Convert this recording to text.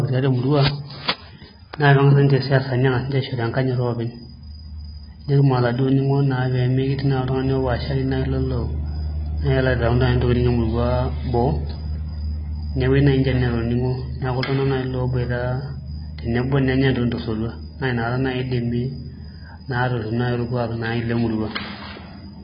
tiatua emurua naa pee eng'as naai ninche isiasani aishoru enkanyit oopeny netum oladuo ning'o pee metii naa oltung'ani opaashari olo aitayu ntokitin emurua boo neku eyieu naai ninche nishoru olning'o neeku iltung'anak naai ooboita tenebo nenyai ntokitin tosotua naa ina kata naai idimi naa aatorrip naai orkuak lemurua.